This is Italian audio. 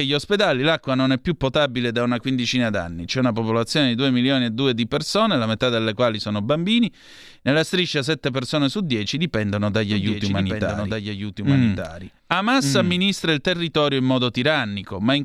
gli ospedali, l'acqua non è più potabile da una quindicina d'anni. C'è una popolazione di 2 milioni e 2 di persone, la metà delle quali sono bambini. Nella striscia 7 persone su 10 dipendono dagli aiuti umanitari. Mm. Hamas amministra il territorio in modo tirannico, ma in